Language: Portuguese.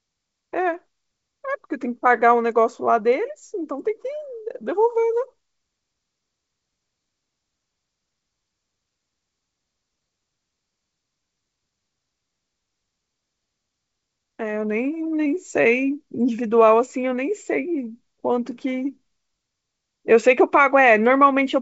É, é porque tem que pagar o negócio lá deles, então tem que devolver. É, eu nem, nem sei, individual assim, eu nem sei quanto que. Eu sei que eu pago, é, normalmente eu